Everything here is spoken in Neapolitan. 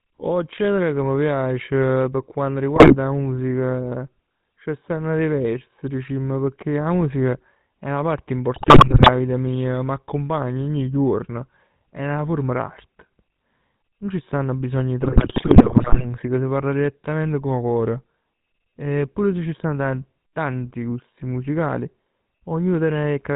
'O genere ca m' piac p' quanto riguarda 'a musica, ce ne stann diversi dicimm. Pecchè 'e musica è 'na parte importante d' 'a vita mij. M'accumpagna ogni juorn. È 'na forma d'arte. Nun c' stanno bisogno 'e traduzion p' 'a musica, si parla direttamente cu 'o cor. E pur si c' stann tanti gusti musicali, ognuno ten 'e